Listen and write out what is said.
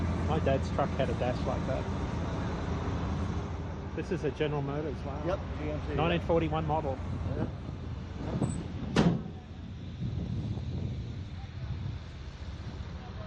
My dad's truck had a dash like that. This is a General Motors, wow. Yep, GMC. 1941 model. Yeah.